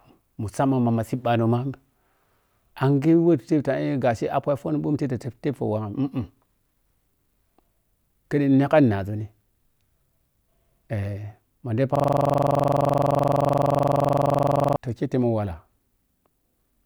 musgamma ma ma siibba noma aghe wo ta tep gashi naazun eh ma da yo toh ke teno walla